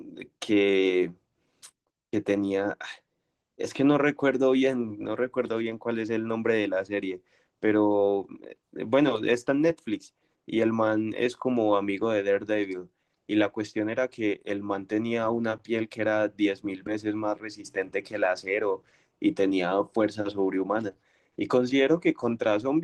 que, que tenía... ah, Es que no recuerdo bien, no recuerdo bien cuál es el nombre de la serie, pero eh, bueno, está en Netflix y el man es como amigo de Daredevil. Y la cuestión era que el man tenía una piel que era 10.000 veces más resistente que el acero y tenía fuerza sobrehumana. Y considero que contra